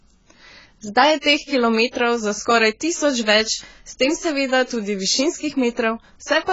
Zdaj je teh kilometrov za skoraj tisoč več, s tem seveda tudi višinskih metrov, vse pa